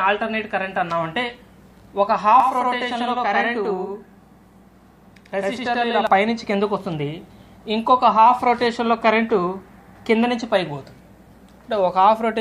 alternate current అన్నామంటే ఒక half రొటేషన్లో current రెసిస్టర్లో ఇలా పైనుంచి కిందకు వస్తుంది ఇంకొక హాఫ్ రొటేషన్లో కరెంటు కింద నుంచి పైకి పోతుంది అంటే ఒక హాఫ్